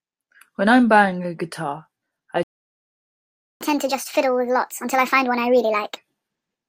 When I'm buying a guitar I tend to just fiddle with lots until I find one I really like.